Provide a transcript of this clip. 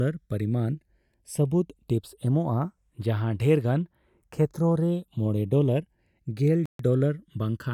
ᱯᱚᱨᱤᱢᱟᱱ ᱥᱟᱹᱵᱩᱫ ᱴᱤᱯᱥ ᱮᱢᱚᱜᱼᱟ ᱡᱟᱦᱟᱸ ᱰᱷᱮᱨᱜᱟᱱ ᱠᱷᱮᱛᱨᱚ ᱨᱮ ᱢᱚᱲᱮ ᱰᱚᱞᱟᱨ , ᱜᱮᱞ ᱰᱚᱞᱟᱨ , ᱵᱟᱝᱠᱷᱟᱱ